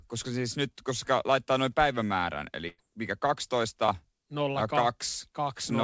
koska siis nyt, koska laittaa noin päivämäärän, eli mikä 12, 0, 2, 2,